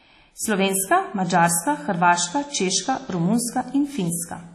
Slovenska, madžarska, hrvaška, češka, romunska in finska.